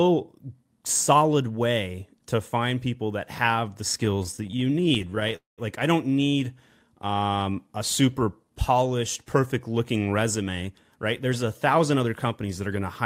real solid way to find people that have the skills that you need, right? Like, I don't need um, a super polished, perfect looking resume, right? There's a thousand other companies that are going to